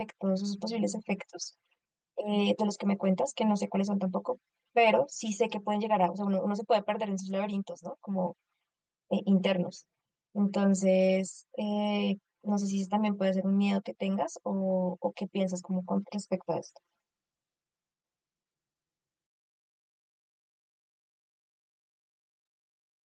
efectos, esos posibles efectos eh, de los que me cuentas, que no sé cuáles son tampoco, pero sí sé que pueden llegar a, o sea, uno, uno se puede perder en sus laberintos, ¿no? Como eh, internos. Entonces, eh, no sé si eso también puede ser un miedo que tengas o, o qué piensas como con respecto a esto.